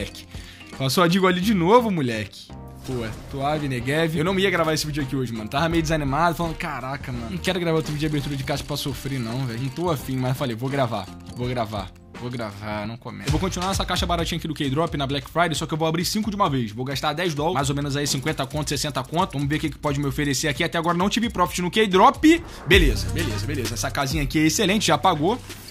moleque. Passou a Digo ali de novo, moleque. Pô, Tuave, é Negev. Né, eu não ia gravar esse vídeo aqui hoje, mano. Tava meio desanimado, falando, caraca, mano. Não quero gravar outro vídeo de abertura de caixa pra sofrer, não, velho. Não tô afim, mas falei, vou gravar. Vou gravar. Vou gravar, não começa. Eu vou continuar nessa caixa baratinha aqui do K-Drop na Black Friday, só que eu vou abrir 5 de uma vez. Vou gastar 10 dólares, mais ou menos aí 50 conto, 60 conto. Vamos ver o que, que pode me oferecer aqui. Até agora não tive profit no K-Drop. Beleza, beleza, beleza. Essa casinha aqui é excelente, já pagou